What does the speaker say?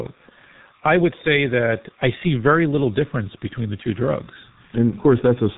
I would say that I see very little difference between the two drugs. And of course, that's a